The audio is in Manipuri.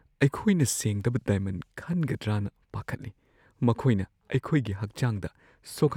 ꯑꯩꯈꯣꯏꯅ ꯁꯦꯡꯗꯕ ꯗꯥꯏꯃꯟ ꯈꯟꯒꯗ꯭ꯔꯅ ꯄꯥꯈꯠꯂꯤ꯫ ꯃꯈꯣꯏꯅ ꯑꯩꯈꯣꯏꯒꯤ ꯍꯛꯆꯥꯡꯗ